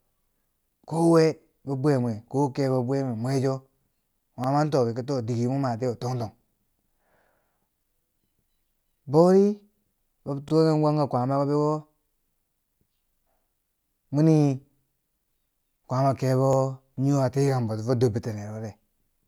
kowe bibwe mwe ko kebo bibwe mwe, mwecho, kwaama an toori ki dike mo matiye dong dong. Boori, b bi tuuken bwangka kwaama beko muni, kwaama kebo nii wo a tikang boti fo dor bitinero wure,